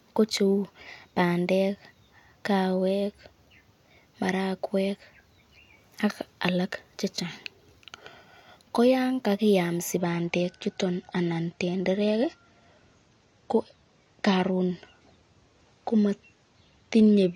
ko cheu bandeki kaawek marakwek ak alak chechang koyanga kakiyamsi bande chuto anan tendereki ko koron komotinye